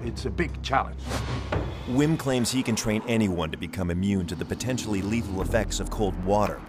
it's a big challenge. Wim claims he can train anyone to become immune to the potentially lethal effects of cold water,